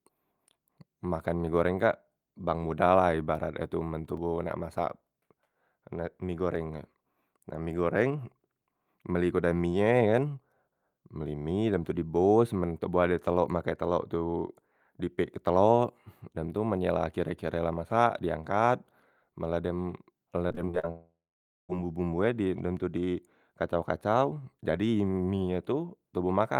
makan mie goreng kak bang modah lah ibarat e tu men toboh nak masak nak mie goreng na, nah mie goreng beli ku dai mie e ye kan, beli mie dem tu di bus men toboh ade telok make telok tu di pik ke telok, dem tu men ye la kire- kire la masak diangkat, men la dem men la dem diangkat bumbu- bumbu e di dem tu kacau- kacau jadi mie e tu, toboh